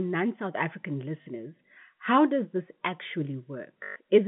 non South African listeners, how does this actually work? Isn't